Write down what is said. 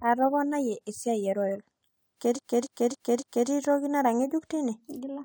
atoponayie esia ee royal, ketii toki nara ng'ejuk tine